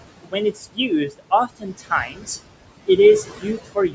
when it's used, oftentimes it is used for